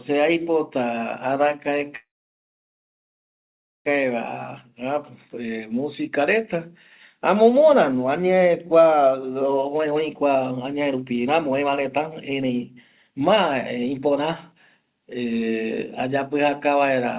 eta mokoipa irundɨpe jaeko yae yaupitɨtapako hasta araëtɨre yae tumpa ipɨaguaju ipɨakavi yande ndie jare ome tekove yande yae jaeko yaupitɨyeta kua iru